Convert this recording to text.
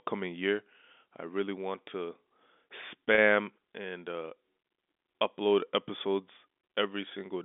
upcoming year. I really want to spam and uh upload episodes every single